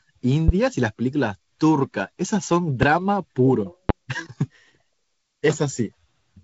indias y las películas turcas. Esas son drama puro. Es así.